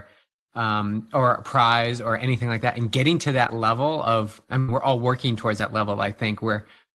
um, or prize or anything like that. And getting to that level of, I mean, we're all working towards that level. I think where